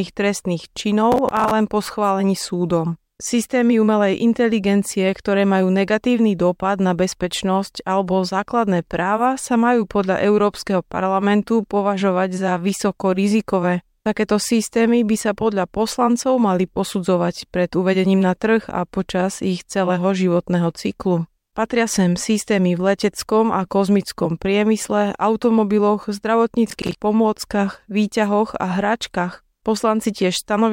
trestných činov a len po schválení súdom. Systémy umelej inteligencie, ktoré majú negatívny dopad na bezpečnosť alebo základné práva, sa majú podľa Európskeho parlamentu považovať za vysoko rizikové. Takéto systémy by sa podľa poslancov mali posudzovať pred uvedením na trh a počas ich celého životného cyklu. Patria sem systémy v leteckom a kozmickom priemysle, automobiloch, zdravotníckých pomôckach, výťahoch a hračkách. Poslanci tiež stanovili